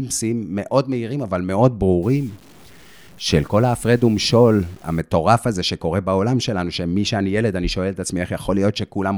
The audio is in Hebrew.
גלימפסים מאוד מהירים, אבל מאוד ברורים, של כל ההפרד ומשול המטורף הזה שקורה בעולם שלנו, שמי שאני ילד, אני שואל את עצמי, איך יכול להיות שכולם